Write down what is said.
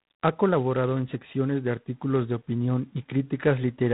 Ha colaborado en secciones de artículos de opinión y críticas literarias